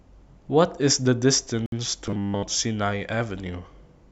What IS The distance to Mount Sinai Avenue